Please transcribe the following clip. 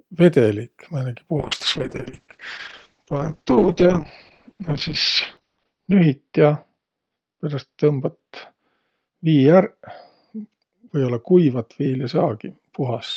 määnegi puhastusvedelik. Panõt tuud ja, ja sis nühit ja peräst tõmbat vii ärq, või-ollaq kuivat viil ja saagiq puhas.